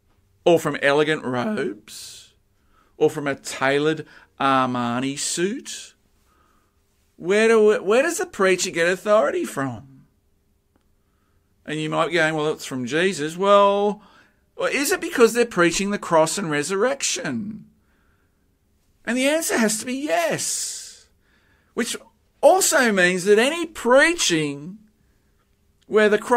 or from elegant robes, or from a tailored Armani suit? Where, do, where does the preacher get authority from? And you might be going, well, it's from Jesus. Well, is it because they're preaching the cross and resurrection? And the answer has to be yes, which also means that any preaching where the